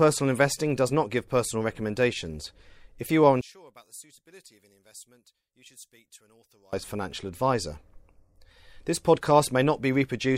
Personal Investing does not give personal recommendations. If you are unsure about the suitability of an investment, you should speak to an authorised financial advisor. This podcast may not be reproduced